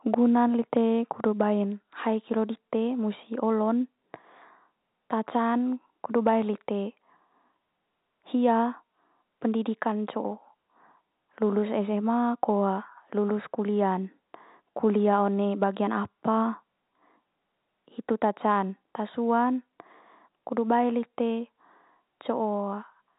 guna'n lite kudu bae'n hae kilo dite musi olo'n ta ca'n kudu bae lite hia pendidikan co'o. Lulus SMA ko lulus kulia'n, kulia one bagian apa hitu ta ca'n. Ta sua'n kudu bae lite co'o